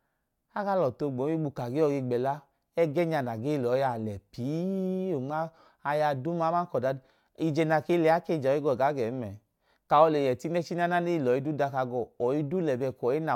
aga lọtu ogbon higbu ka ge yọi gbela ẹgẹnya na ge loyi a le pii onma aya duma aman du ije nake lẹa ike joyi gaa gagemmee. Kaoleyẹ t’unẹchi nana ne loyi doka go, oji du lẹbẹ ko̱yi nawọ